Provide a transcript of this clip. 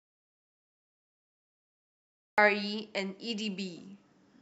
R E and E D B